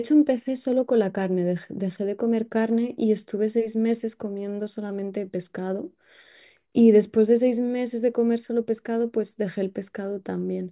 hecho, empecé solo con la carne, dej- dejé de comer carne y estuve seis meses comiendo solamente pescado. Y después de seis meses de comer solo pescado, pues dejé el pescado también.